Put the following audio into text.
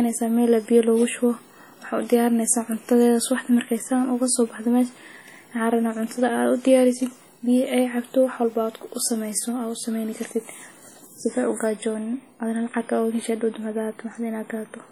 cuntadheda suwaxdi marki ee kaso boxdo cuntadheda ayey u diyarineysa sifa ee u gajonin athigana lacag oga hesho.